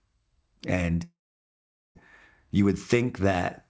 And you would think that